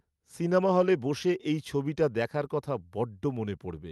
Cinema হলে বসে এই ছবিটা দেখার কথা বড্ড মনে পড়বে।